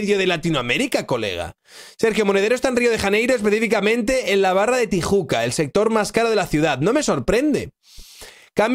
medio de Latinoamérica, colega. Sergio Monedero está en Río de Janeiro, específicamente en la barra de Tijuca, el sector más caro de la ciudad. No me sorprende. Cambia